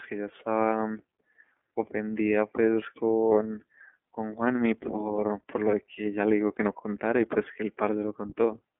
que ella estaba mm, ofendida pues con, con Juanmi por, por lo de que ella le dijo que no contara y pues que el parce lo contó,